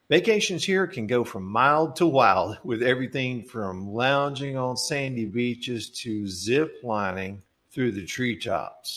Vacations here can go from mild to wild with everything from lounging on sandy beaches to zip lining through the treetops.